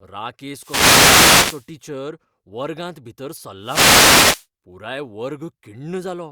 राकेस कसो तो गणिताचो टीचर वर्गांत भीतर सरला मात, पुराय वर्ग किण्ण जालो.